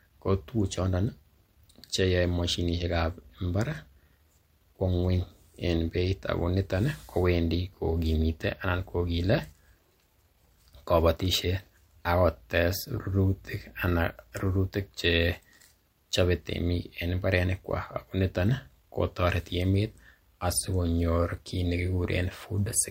Ko tuguk chondon che you moshinisiek ab mbar kwo ng'weny en beit. Ago niton kowendi kogimite anan kogile kobotisiet ak kotes rurutik che chobe temik en mbarenikwak, ak niton kotoreti emet asikonyor kiit nekiguren food